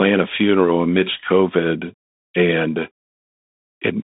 plan a funeral amidst COVID and it,